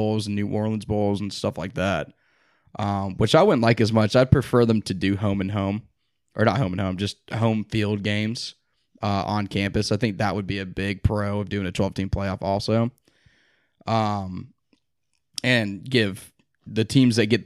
Bowls and New Orleans Bowls and stuff like that, um, which I wouldn't like as much. I'd prefer them to do home and home, or not home and home, just home field games uh, on campus. I think that would be a big pro of doing a 12 team playoff also. Um, and give the teams that get